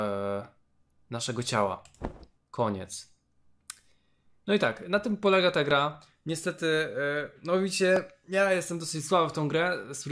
e, naszego ciała. Koniec. No i tak, na tym polega ta gra. Niestety, e, no widzicie, ja jestem dosyć słaby w tą grę.